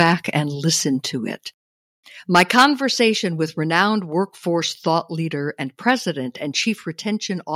back and listen to it. My conversation with renowned workforce thought leader and president and chief retention